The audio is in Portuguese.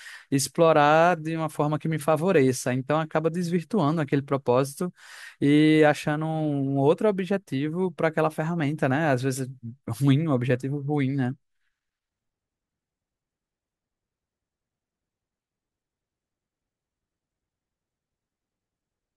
explorar de uma forma que me favoreça. Então acaba desvirtuando aquele propósito e achando um um outro objetivo para aquela ferramenta, né? Às vezes ruim, um objetivo ruim, né?